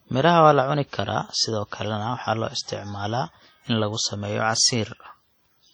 Midhaha waa la cuni karaa sidoo kalena waxa lo isticmala in lagu sameyo casiir.